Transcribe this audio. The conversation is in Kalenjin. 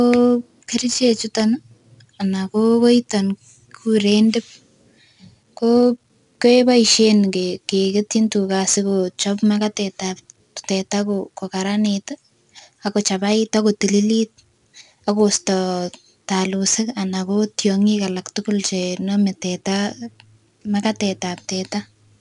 kerichek chuton ih anan kokoiton kikuren tip ko keboisien keketyin tuga asikochob makatet ab teta kokaranit ih akochabait akotililit akosto talusik anan ko tiong'ik alak tugul chenome teta makatet ab teta.